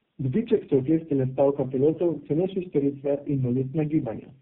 Dobiček so oklestile stavka pilotov, cenejše storitve in valutna gibanja.